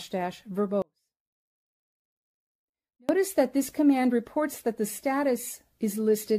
dash verbose. Notice that this command reports that the status is listed